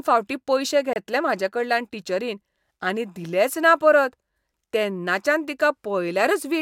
फावटीं पयशे घेतले म्हाजेकडल्यान टिचरीन आनी दिलेच ना परत, तेन्नाच्यान तिका पळयल्यारच वीट